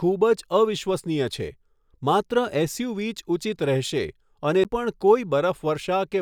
ખૂબ જ અવિશ્વનીય છે, માત્ર એસયુવી જ ઉચિત રહેશે અને પણ કોઈ બરફવર્ષા કે